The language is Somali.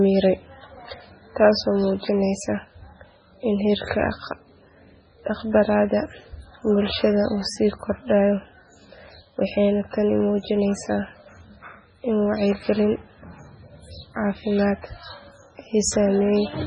miiray taasoo muujinaysa in heerka aqbalaadda bulshada uu sii kordhayo waxayna tani muujinaysaa in wacyigelinta caafimaad ay saameyn